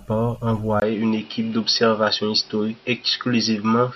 part envoyée une équipe d'observation historique exclusivement